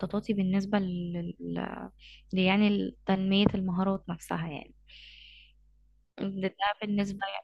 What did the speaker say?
مخططاتي بالنسبة لل... لل- يعني تنمية المهارات نفسها يعني ده ده بالنسبة يعني